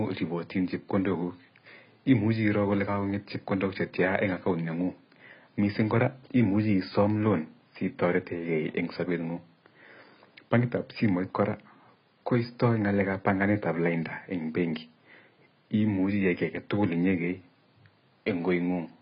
ribotin chepkondokug imuji iroo kole kagong'et chepkondok che tiaa eng account neng'ung'. Missing kora imuji isoom loan si taretegei eng sobet ng'ung'. Bankitab simoit kora koistoi ng'alekab banganetab lainda eng benki, imuchi iyai kiy agetugul inyegei eng koing'ung'.